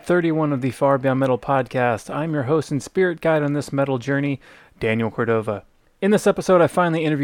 31 of the Far Beyond Metal podcast. I'm your host and spirit guide on this metal journey, Daniel Cordova. In this episode, I finally interview